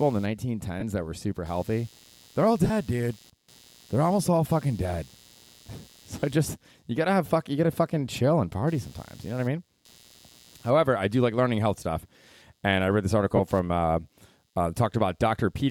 in the 1910s that were super healthy? They're all dead, dude. They're almost all fucking dead. so just you gotta have fuck you gotta fucking chill and party sometimes. You know what I mean? However, I do like learning health stuff, and I read this article from uh, uh, talked about Dr.